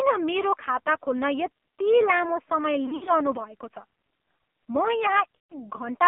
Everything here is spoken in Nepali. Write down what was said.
मेरो खाता खोल्न यति लामो समय लिइरहनुभएको छ? म यहाँ